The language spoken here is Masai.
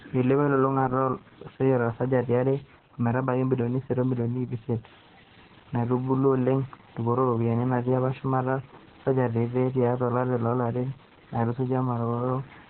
Eilepuo elolungata olekosiayio tesajati e are ometabaiki ibilioni isiet omilioni iip isiet, naitubuluo oleng dupoto oo ropiyiani, enatii apa shumata tesajati eile tiatu olari o lari natisujua emponaroto